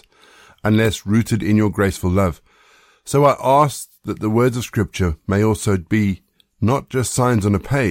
unless rooted in your graceful love. So I ask that the words of Scripture may also be not just signs on a page,